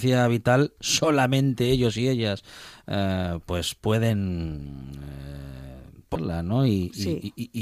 vital solamente ellos y ellas eh, pues pueden eh, poseerla, ¿no? Y,